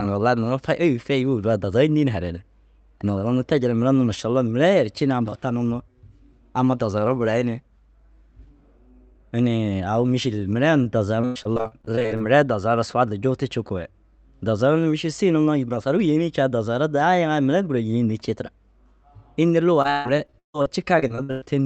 wallai nuu duro dazaga înni na harainni. Naazire unnu te jilla mire unnu mašallau mire i erci ni banan unnu amma zagara burayi ni inii au mîšil mire unnu dazaga mašallau reere mire i dazaga ara suwal du juutii cikuu ye dazaga unnu mîšil unnu nasaruu yêenii caa dazagara gaa yiŋaa mire gûro yêenne cii tira. Înni lugaa ai mire luga cikaa ginna duro cen